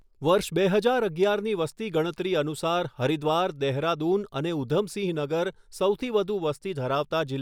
વર્ષ બે હજાર અગિયારની વસ્તી ગણતરી અનુસાર હરિદ્વાર, દહેરાદૂન અને ઉધમસિંહ નગર સૌથી વધુ વસ્તી ધરાવતા